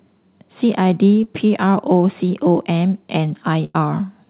C I D P R O C O M and I R